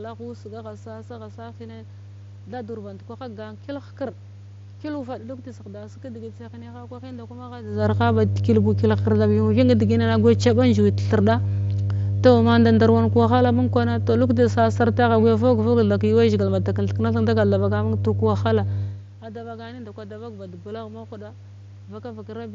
agha ysga agh sas agha sas hene thadur band kwah agan kyil hekird kyu ufad lukti sighda sig kedigit sa heneha kwahin da kwi magha de zarha ba kyil bu kyil hekirda angha ba thenwu theng deginna aguya caga nju’i de thirda toh ma nda dar wanin kawahala num kwana toh lukti da sas sarta agha guya vog-vog tha kayuwa zhigil matak in thekna indegal da baga n mun tu wahala ada ɓaganin nda kwa ada bag bad lagh ma huda vaka vak rabi